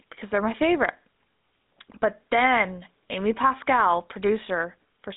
because they're my favorite. But then Amy Pascal, producer for